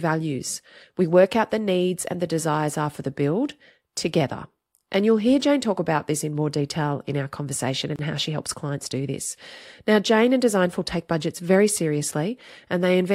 values? We work out the needs and the desires are for the build together. And you'll hear Jane talk about this in more detail in our conversation and how she helps clients do this. Now, Jane and Designful take budgets very seriously and they invest